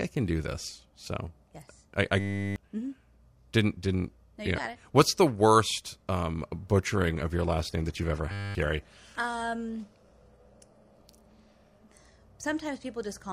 I can do this. So yes, I, I Mm-hmm. Didn't didn't. No, you yeah. got it. What's the worst um, butchering of your last name that you've ever Carrie? Um, sometimes people just call